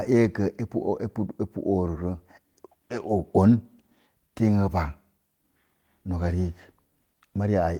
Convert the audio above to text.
ee gə epue orik rə og on noka riik mari a ai